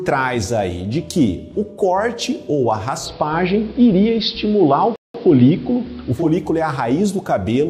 trás aí de que o corte ou a raspagem iria estimular o folículo. O folículo é a raiz do cabelo,